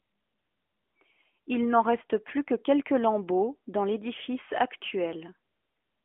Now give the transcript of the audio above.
Il n'en reste plus que quelques lambeaux dans l'édifice actuel.